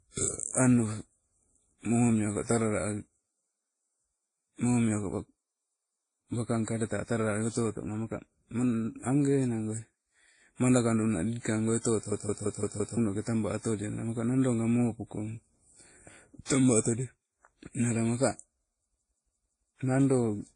ano momiaka talala, momiako wa wakang kaleta talala oto- oto maka mo, age enangoi madakaduna likang goi oto oto kunoke taba oto liana, maka nado nga mopoko taba otolia, nala maka nado